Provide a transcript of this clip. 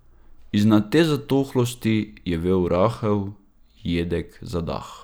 Iznad te zatohlosti je vel rahel, jedek zadah.